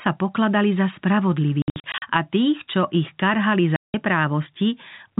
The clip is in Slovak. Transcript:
sa pokladali za spravodlivých a tých, čo ich karhali za neprávosti,